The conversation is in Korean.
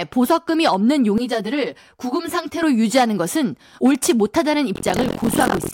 보석금이 없는 용의자들을 구금 상태로 유지하는 것은 옳지 못하다는 입장을 고수하고